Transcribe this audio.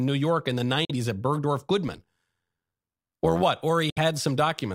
in New York in the '90s at Bergdorf Goodman, or what? Or he had some documents